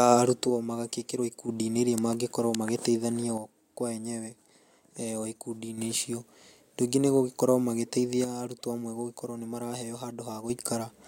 ta arutwo magagĩkĩrwo ikundi-inĩ iria mangĩkorwo magĩteithania oo kwa wenyewe ikundi-inĩ icio. Ũndũ ũngĩ nĩmakoragwo magĩteithia arutwo amwe gũgĩkorwo nĩmaraheyo handũ hagũikara.